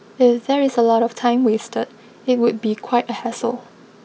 if there is a lot of time wasted it would be quite a hassle